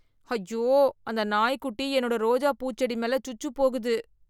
ஐயோ, அந்த நாய்க்குட்டி என்னோட ரோஜா பூ செடி மேல சுச்சு போகுது.